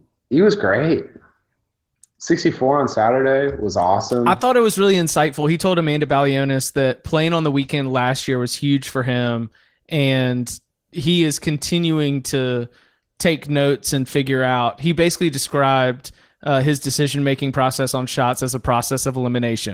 He was great. 64 on Saturday was awesome. I thought it was really insightful. He told Amanda Balionis that playing on the weekend last year was huge for him, and he is continuing to take notes and figure out. He basically described uh, his decision making process on shots as a process of elimination,